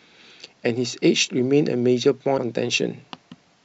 and his age remain a major point contention